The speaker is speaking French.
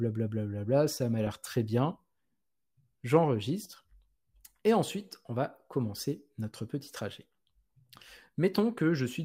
euh, bla bla, bla, bla, ça m'a l'air très bien. J'enregistre. Et ensuite, on va commencer notre petit trajet. Mettons que je suis